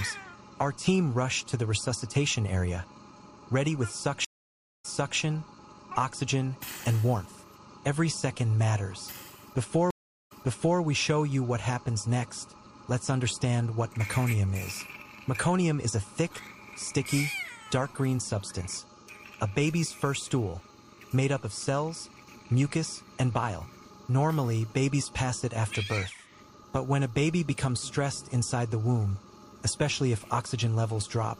Our team rushed to the resuscitation area, ready with suction oxygen, and warmth. Every second matters. Before we show you what happens next, let's understand what meconium is. Meconium is a thick, sticky, dark green substance, a baby's first stool, made up of cells, mucus, and bile. Normally, babies pass it after birth. But when a baby becomes stressed inside the womb, especially if oxygen levels drop,